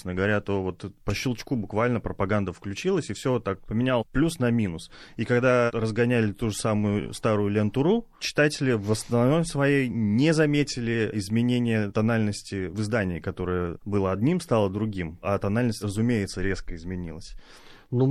говоря, то вот по щелчку буквально пропаганда включилась, и все вот так поменял плюс на минус. И когда разгоняли ту же самую старую лентуру, читатели в основном своей не заметили изменения тональности в издании, которое было одним, стало другим, а тональность, разумеется, резко изменилась. Ну,